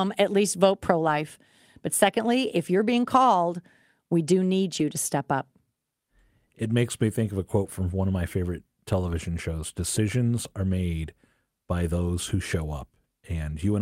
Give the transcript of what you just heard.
at least vote pro life. But secondly, if you're being called, we do need you to step up. It makes me think of a quote from one of my favorite television shows Decisions are made by those who show up. And you and